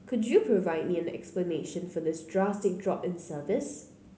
could you provide me an explanation for this drastic drop in service